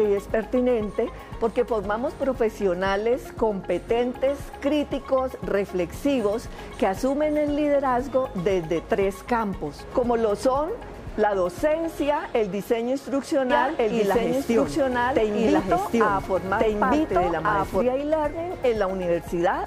y es pertinente porque formamos profesionales competentes, críticos, reflexivos, que asumen el liderazgo desde tres campos, como lo son la docencia, el diseño instruccional y la gestión. Te invito a formar parte de la maestría e-learning en la Universidad